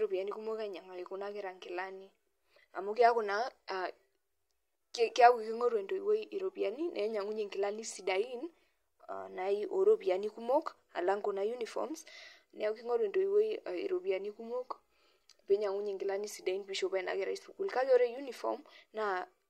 iropiyiani kumok ainyangaki kuna kera inkilani amu keaku naa keaku keing'oru entoiwoi iropiyiani nainyangunye inkilani sidain o iropiyiani kumok alang kuna unifom, neaku keing'oru entoiwoi iropiyiani kumok peinyang'unye inkilani sidain peishopoo ena kerai sukuul kake ore unifom naa